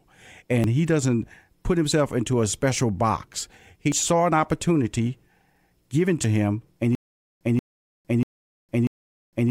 and he doesn't put himself into a special box. He saw an opportunity given to him, and he